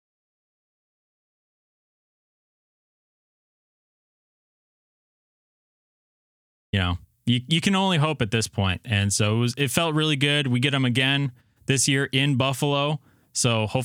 you know, you you can only hope at this point. And so it was it felt really good. We get them again this year in Buffalo. So hopefully